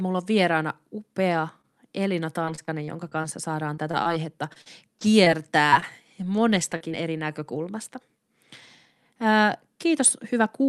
mulla on vieraana upea Elina Tanskanen, jonka kanssa saadaan tätä aihetta kiertää monestakin eri näkökulmasta. Ää, kiitos hyvä